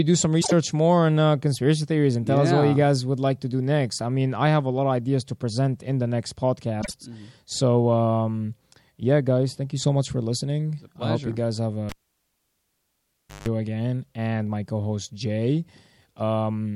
do some research more on uh, conspiracy theories and tell yeah. us what you guys would like to do next. I mean, I have a lot of ideas to present in the next podcast. mm So, um, yeah, guys, thank you so much for listening. I hope you guys have a JoJo, again, and my co host, Jay. Um,